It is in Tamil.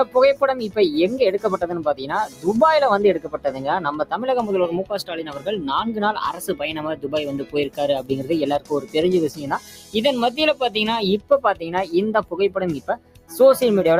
புகைப்படம் இப்போ எங்கே எடுக்கப்பட்டதுன்னு பார்த்தீங்கன்னா துபாயில் வந்து எடுக்கப்பட்டதுங்க நம்ம தமிழக முதல்வர் மு ஸ்டாலின் அவர்கள் நான்கு நாள் அரசு பயணமாக துபாய் வந்து போயிருக்காரு அப்படிங்கிறது எல்லாருக்கும் ஒரு தெரிஞ்ச விஷயம் தான் இதன் மத்தியில் பார்த்தீங்கன்னா இப்போ பார்த்தீங்கன்னா இந்த புகைப்படம் இப்போ சோசியல் மீடியாவில்